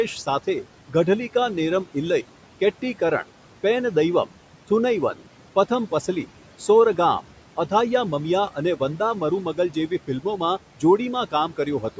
સાથે ગઢલિકા નેરમ ઇલ્લઈ, કેટ્ટીકરણ, પેન દૈવમ, થુનૈવન, પથમ પસલી, સોરગામ, અથાઇયા મમિયા અને વંદા મરુમગલ જેવી ફિલ્મોમાં જોડીમાં કામ કર્યું હતું.